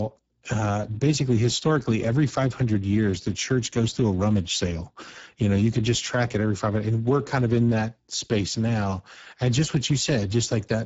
uh, basically historically every 500 years the church goes through a rummage sale you know you can just track it every 500 and we're kind of in that space now and just what you said just like that